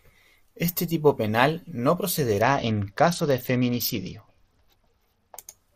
Este tipo penal no procederá en caso de feminicidio.